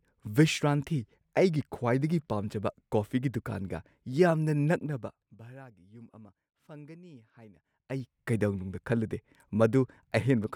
ꯕꯤꯁ꯭ꯔꯥꯟꯊꯤ (ꯑꯩꯒꯤ ꯈ꯭ꯋꯥꯏꯗꯒꯤ ꯄꯥꯝꯖꯕ ꯀꯣꯐꯤꯒꯤ ꯗꯨꯀꯥꯟ) ꯒ ꯌꯥꯝꯅ ꯅꯛꯅꯕ ꯚꯥꯔꯥꯒꯤ ꯌꯨꯝ ꯑꯃ ꯐꯪꯒꯅꯤ ꯍꯥꯏꯅ ꯑꯩ ꯀꯩꯗꯧꯅꯨꯡꯗ ꯈꯜꯂꯨꯗꯦ ꯫ ꯃꯗꯨ ꯑꯍꯦꯟꯕ